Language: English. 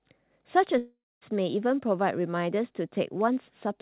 such a may even provide reminders to take one's